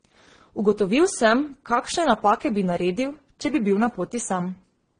Ugotovil sem, kakšne napake bi naredil, če bi bil na poti sam.